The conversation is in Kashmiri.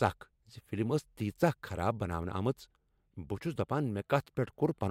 ژکھ ز فلم ٲس تیٖژاہ خراب بناونہٕ آمٕژ۔ بہٕ چھس دپان مےٚ کتھ پیٹھ کوٚر پنن